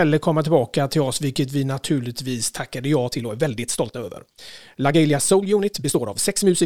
Pelle komma tillbaka till oss vilket vi naturligtvis tackade ja till och är väldigt stolta över. LaGalia Soul Unit består av sex musiker